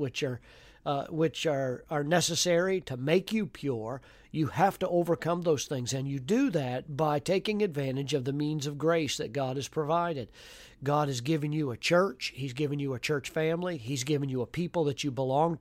which are uh, which are, are necessary to make you pure, you have to overcome those things. And you do that by taking advantage of the means of grace that God has provided. God has given you a church, He's given you a church family, He's given you a people that you belong